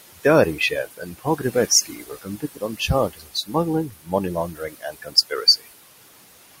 Darichev and Pogrebezskij were convicted on charges of smuggling, money laundering and conspiracy.